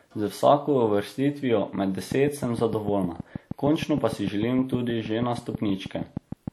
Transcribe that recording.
Z vsako uvrstitvijo med deset sem zadovoljna, končno pa si želim tudi že na stopničke.